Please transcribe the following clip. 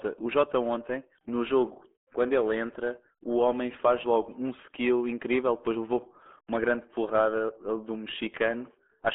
O Jota ontem, no jogo, quando ele entra, o homem faz logo um skill incrível, depois levou uma grande porrada do mexicano, acho